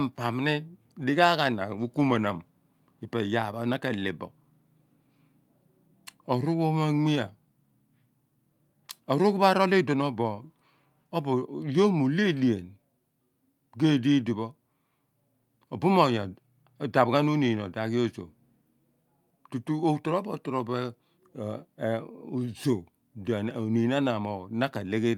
apam ni dighaagh ana rukumuanam epe pho kui yaar pho na ka leh bo oruugh pho mamea oruugh pho arool iduon obour yoor mu leh edean gadidi pho obumoony adap ghan oniin odi aghi ojo tutu tro boor tro boo ojo di oniin ana amoogh na kalegherini.